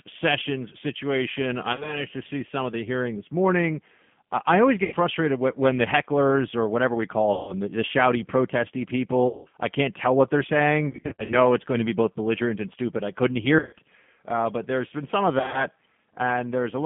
Sessions situation. I managed to see some of the hearing this morning. I always get frustrated when the hecklers or whatever we call the, the shouty, protesty people, I can't tell what they're saying because I know it's going to be both belligerent and stupid. I couldn't hear it. Uh, but there's been some of that and there's a little